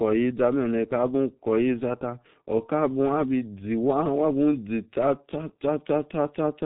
ko̱ yeza be̱ne̱, wa bun ko yeza be̱ne̱, wa bun ko yeza ta oka bun abi zi waa, wa bun zi chachacha.